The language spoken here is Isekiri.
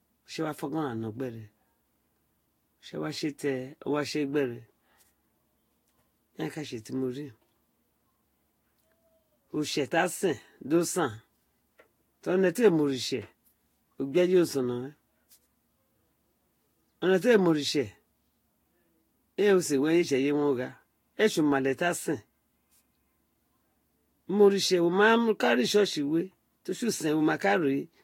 oritse wá fo ógónạ no gbere ọritse wa tse tẹre ọ wa tse gbere eren ka tse urun tì mo rioritse tì á sen dọ sen to ri õnẹ ti a mi oritse ọ gbi eyero son reen one tì a mi ọritse wẽrẽ a tsì eye we ówin ọ gha a tsi umile ti a sén mre we trotsi usen we